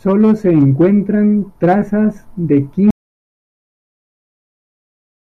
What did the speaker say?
Solo se encuentran trazas de quince